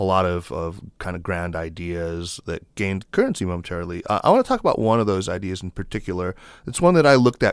a lot of, of kind of grand ideas that gained currency momentarily. Uh, I want to talk about one of those ideas in particular. It's one that I looked at